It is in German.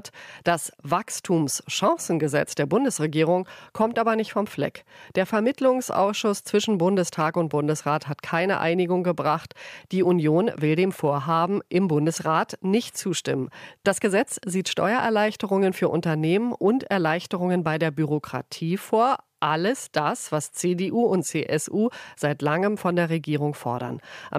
Das Wachstumschancengesetz der Bundesregierung kommt aber nicht vom Fleck. Der Vermittlungsausschuss zwischen Bundestag und Bundesrat hat keine Einigung gebracht. Die Union will dem Vorhaben im Bundesrat nicht zustimmen. Das Gesetz sieht Steuererleichterungen für Unternehmen und Erleichterungen bei der Bürokratie vor, alles das, was CDU und CSU seit langem von der Regierung fordern. Am